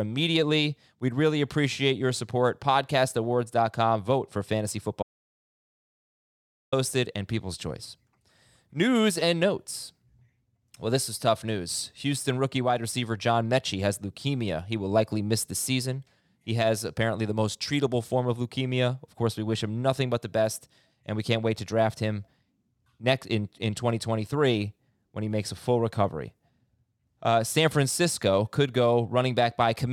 immediately. We'd really appreciate your support. Podcastawards.com. Vote for Fantasy Football hosted, and People's Choice. News and notes. Well, this is tough news. Houston rookie wide receiver John Metchie has leukemia. He will likely miss the season. He has apparently the most treatable form of leukemia. Of course, we wish him nothing but the best, and we can't wait to draft him next in, in 2023 when he makes a full recovery. Uh, San Francisco could go running back by